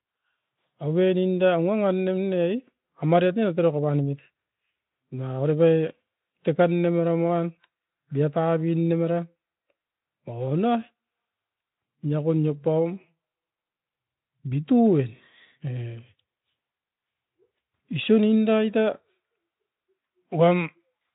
auerin da wangam nem ne i, amariat nai tera okopanemit. Da karipai tekan ne meram uan biatabin nem era maua na, niakon io paum bitu-en, e iso nindait a wam